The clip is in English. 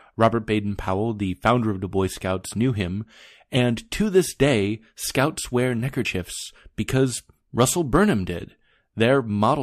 Robert Baden Powell, the founder of the Boy Scouts, knew him. And to this day, scouts wear neckerchiefs because Russell Burnham did. They're modeled